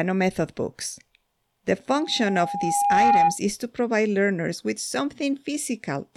method books. The function of these items is to provide learners with something physical